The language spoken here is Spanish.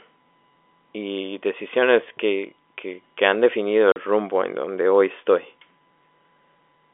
y decisiones que han definido el rumbo en donde hoy estoy.